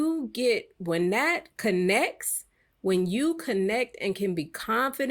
you get when that connects, when you connect and can be confident